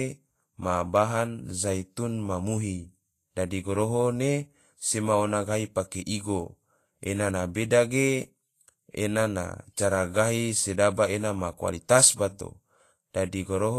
ge ena ma bahan jaitun ma muhi, dadi goroho ne sema ona gahi pake igo, ena na beda ge, ena na cara gahi sedaba ena ma kualitas bato. dadi goroho